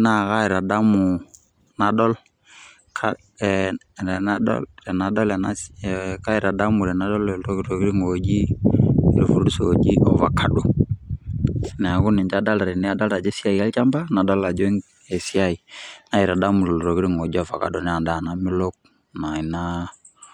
naa kaitadamu nadol, kaitadamu tenadol iltokiting' oji i fruits oji ovacado ,neeku ninche adolta tene. Adolta ajo esiai olchamba, nadol ajo esiai naitadamu lelo tokiting' oji ofakado, na endaa namelok naa ina